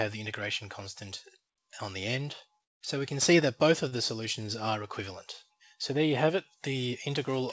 have the integration constant on the end. So we can see that both of the solutions are equivalent. So there you have it, the integral